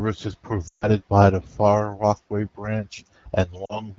is provided by the Far Rockaway Branch and Long